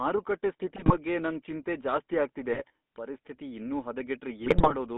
ಮಾರುಕಟ್ಟೆ ಸ್ಥಿತಿ ಬಗ್ಗೆ ನಂಗ್ ಚಿಂತೆ ಜಾಸ್ತಿ ಆಗ್ತಿದೆ. ಪರಿಸ್ಥಿತಿ ಇನ್ನೂ ಹದಗೆಟ್ರೆ ಏನ್ಮಾಡೋದು?